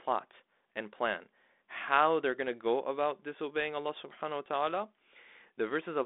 plot and plan how they're going to go about disobeying Allah subhanahu wa ta'ala, the verses of